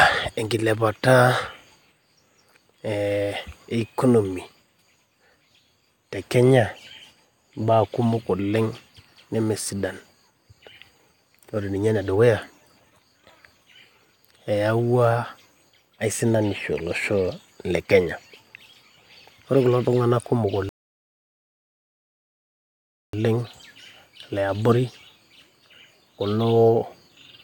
enkilepata e economy tekenya imbaa kumok oleng ore ene dukuya ore kulo tung'anak kumok liabori oing'oru